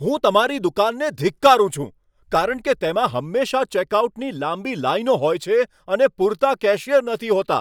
હું તમારી દુકાનને ધિક્કારું છું કારણ કે તેમાં હંમેશા ચેકઆઉટની લાંબી લાઈનો હોય છે અને પૂરતા કેશિયર નથી હોતા.